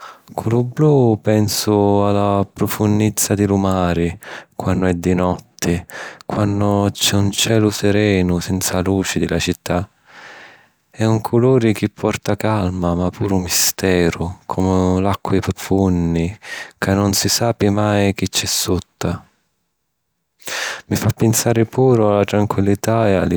Cu lu blu pensu a la prufunnizza di lu mari quannu è di notti, quannu c’è un celu serenu senza luci di la cità. è un culuri chi porta calma ma puru misteru, comu l'acqui profunni ca nun si sapi mai chi c’è sutta. Mi fa pinsari puru a la tranquilità e a li